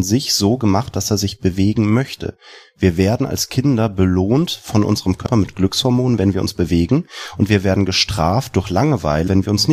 sich so gemacht, dass er sich bewegen möchte. Wir werden als Kinder belohnt von unserem Körper mit Glückshormonen, wenn wir uns bewegen, und wir werden gestraft durch Langeweile, wenn wir uns